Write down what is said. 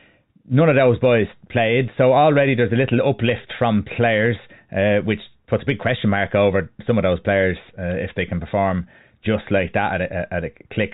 none of those boys played. So already there's a little uplift from players, uh, which puts a big question mark over some of those players uh, if they can perform just like that at a, at a click